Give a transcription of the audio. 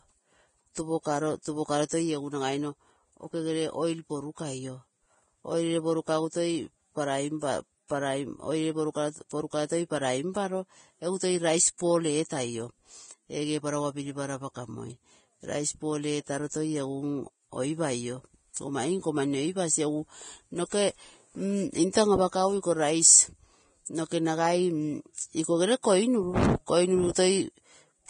tupokaro toi egu oil ere porukai, oil ere porukagu toi frying etai, egu toi rice ball etai ege flour piriparo apakamoi, rice ball etaro toi mm oiparo, iko maigim iko mani oipasi, noke nagai into apakagui noke nagai ikogere koinuru, toi